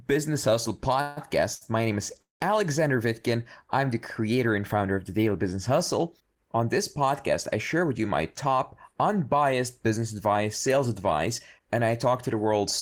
Business Hustle podcast. My name is Alexander Vitkin. I'm the creator and founder of the Daily Business Hustle. On this podcast, I share with you my top unbiased business advice, sales advice, and I talk to the world's